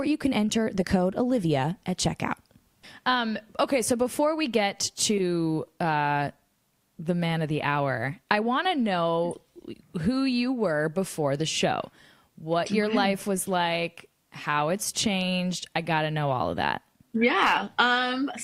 you can enter the code Olivia at checkout. Um, okay, so before we get to uh, the man of the hour, I want to know who you were before the show, what your life was like, how it's changed. I got to know all of that. Yeah. Um,